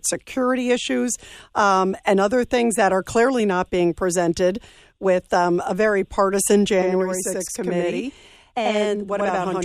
security issues um, and other things that are clearly not being presented with um, a very partisan January 6th committee. And what about Hunter